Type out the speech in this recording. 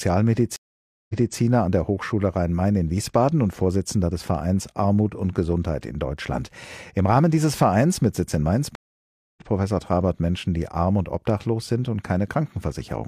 Sozialmediziner an der Hochschule Rhein-Main in Wiesbaden und Vorsitzender des Vereins Armut und Gesundheit in Deutschland. Im Rahmen dieses Vereins mit Sitz in Mainz Professor Trabert Menschen, die arm und obdachlos sind und keine Krankenversicherung